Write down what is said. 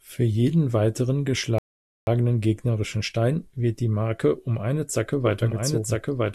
Für jeden weiteren geschlagenen gegnerischen Stein wird die Marke um eine Zacke weitergezogen.